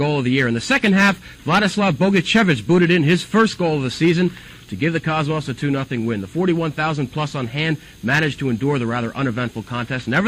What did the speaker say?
goal of the year. In the second half, Vladislav Bogicevic booted in his first goal of the season to give the Cosmos a 2 0 win. The 41,000 plus on hand managed to endure the rather uneventful contest.